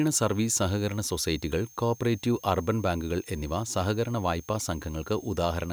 Service സഹകരണ സൊസൈറ്റികൾ cooperative urban ബാങ്കുകൾ എന്നിവ സഹകരണ വായ്പാ സംഘങ്ങൾക്ക് ഉദാഹരണങ്ങളാണ്.